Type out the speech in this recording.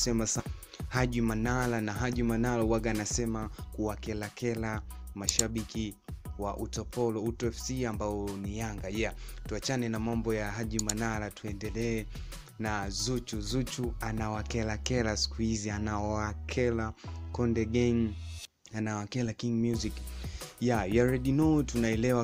kusema sana haji manala na haji manala waga anasema kuwakelakela mashabiki wa utopolo utofc ambao ni yanga yeah tuachane na mambo ya haji manara tuendelee na zuchu zuchu anawakelakela siku hizi anawakela konde gang anawakela king music yeah, you already know, tunaelewa